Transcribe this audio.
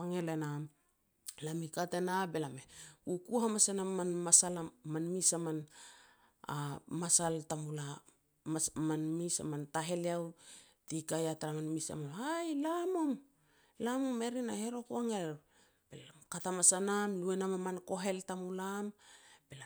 wangel a nam, lam kat e nah be lam e kuku hamas e nam man masal man mes a masal tamulam, man mes a man taheleo tika ia tar min mes a "Ai la mum, eri na herok wangel er." Be lam kat hamas a nam lu e nam man kohel tamulan, be lam